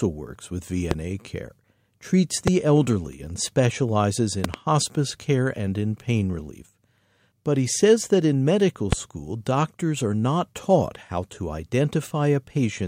works with VNA care, treats the elderly and specializes in hospice care and in pain relief. But he says that in medical school, doctors are not taught how to identify a patient's